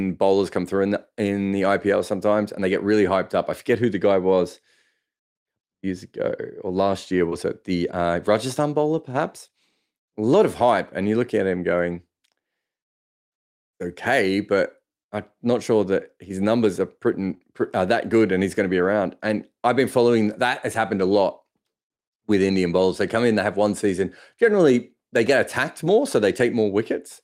bowlers come through in the, in the IPL sometimes, and they get really hyped up. I forget who the guy was years ago or last year was it the uh, Rajasthan bowler perhaps? a lot of hype, and you look at him going, okay, but I'm not sure that his numbers are pretty, that good and he's going to be around. And I've been following that has happened a lot with Indian bowlers. They come in, they have one season. Generally, they get attacked more, so they take more wickets.